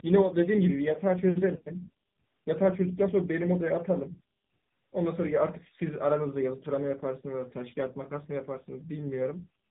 yine o dediğim gibi bir yatağı çözelim. Yatağı çözdükten sonra benim odaya atalım. Ondan sonra ya artık siz aranızda yazı tura mı yaparsınız, taş kağıt makas mı yaparsınız bilmiyorum.